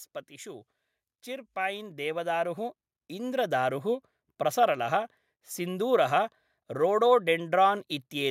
वनस्पतिषु chir pine देवदारुः, इन्द्रदारुः, प्रसरलः, सिन्दूरः, रोडोडेंड्रान् इत्येते